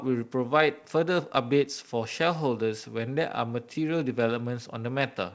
will provide further updates for shareholders when there are material developments on the matter